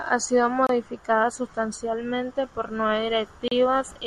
ha sido modificada sustancialmente por nueve directivas y